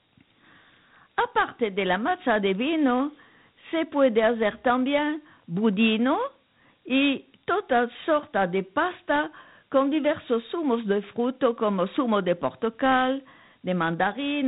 A de la mazza de vino, se puede hacer también budino et toute sortes de pasta con diversos sumos de fruto como sumo de portocal, de mandarina,